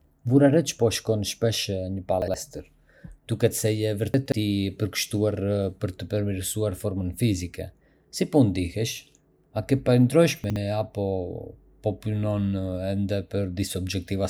Vura re që po shkon shpesh në palestër... duket se je vërtet i përkushtuar për të përmirësuar formën fizike. Si po ndihesh? A ke parë ndryshime apo po punon ende për disa objektiva